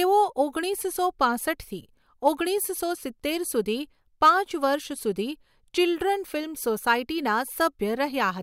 તેઓ ઓગણીસસો પાંસઠથી ઓગણીસો સિત્તેર સુધી પાંચ વર્ષ સુધી ચિલ્ડ્રન ફિલ્મ સોસાયટીના સભ્ય રહ્યા